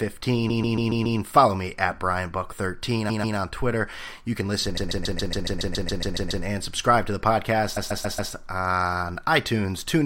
Follow me at BrianBuck13 on Twitter. You can listen and subscribe to the podcast on iTunes, TuneIn